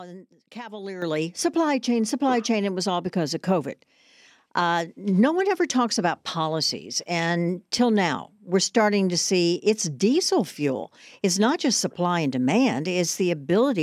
on cavalierly supply chain, supply chain. It was all because of COVID. Uh, no one ever talks about policies, and till now, we're starting to see it's diesel fuel. It's not just supply and demand; it's the ability